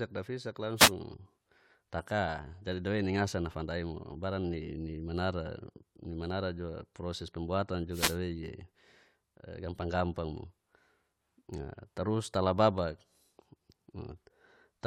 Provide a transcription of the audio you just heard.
dafisak langsung taka jadi doeningasan nafandaiwo, barang nimanara, nimanara jua proses pembuatan jua dawei'e gampang-gampang mo. Tarus talababak.